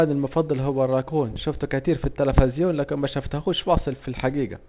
حيواني المفضل هو الراكون، شوفته كتير في التلفزين لكن مشفتوش واصل في الحجيجة